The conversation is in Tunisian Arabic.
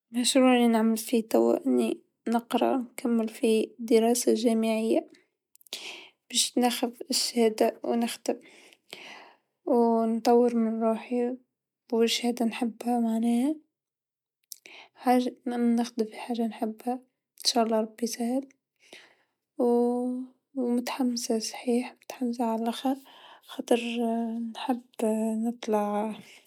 مشروع راني نعمل فيه توا، راني نقرا نكمل فيشاء اللدراسه الجامعيا باش ناخذ الشهاده و نخدم و نطور من روحي و شهاده نحبها معناها حاجه نخدم في حاجه نحبها انشاء الله ربي يسهل و متحمسا صحيح متحمساعلى لاخر، خاطر نحب نطلع في